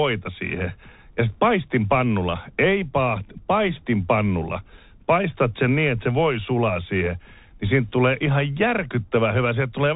voita siihen ja sitten paistin pannulla, ei paat, paistin pannulla, paistat sen niin, että se voi sulaa siihen niin siitä tulee ihan järkyttävä hyvä. Sieltä tulee